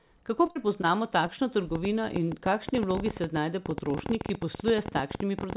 Kako prepoznamo takšno trgovino in v kakšni vlogi se znajde potrošnik, ki posluje s takšnimi